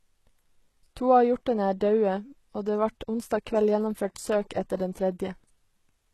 To av hjortane er daude, og det vart onsdag kveld gjennomført søk etter den tredje.